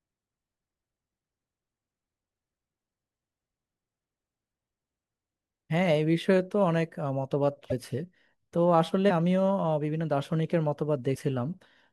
হ্যাঁ এই বিষয়ে তো অনেক আহ, মতবাদ রয়েছে তো আসলে আমিও আহ, বিভিন্ন দার্শনিকের মতবাদ দেখছিলাম